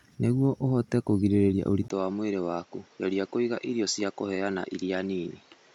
Nĩguo ũhote kũgirĩrĩria ũritũ wa mwĩrĩ waku, geria kũiga irio cia kũheana iria nini.